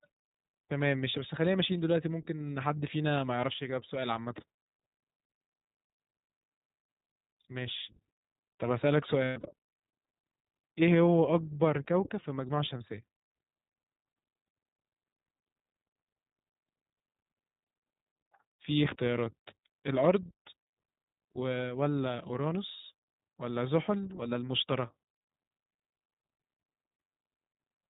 تمام ماشي بس خلينا ماشيين دلوقتي ممكن حد فينا ما يعرفش يجاوب سؤال عامة ماشي طب أسألك سؤال بقى ايه هو أكبر كوكب في المجموعة الشمسية في اختيارات الأرض و- ولا أورانوس ولا زحل ولا المشتري